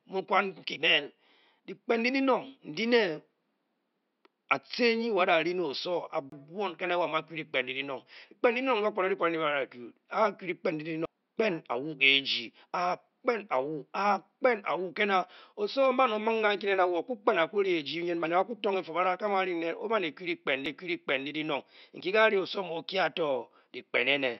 nkenen lepken nde lenor ndele atte mye iwollar he oswuovo osuwor oken or lepkann le bem cho leptuan ndi e mule osowor mtea mu